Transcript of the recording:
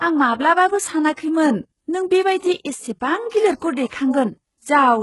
आं माब्लाबाबो सानाखैमोन नों बेबायदि एसेबां गिलिरखौ दैखांगोन,